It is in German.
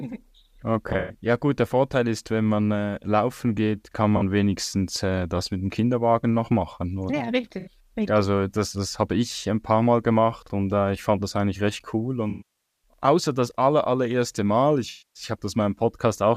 Okay. Ja gut, der Vorteil ist, wenn man äh, laufen geht, kann man wenigstens äh, das mit dem Kinderwagen noch machen. Oder? Ja, richtig. richtig. Also das, das habe ich ein paar Mal gemacht und äh, ich fand das eigentlich recht cool. Und außer das aller, allererste Mal, ich ich habe das in meinem Podcast auch